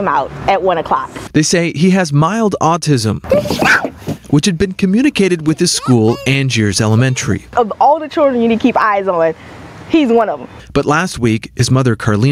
out at one o'clock. They say he has mild autism which had been communicated with his school, Angiers Elementary. Of all the children you need to keep eyes on, he's one of them. But last week, his mother, Carlina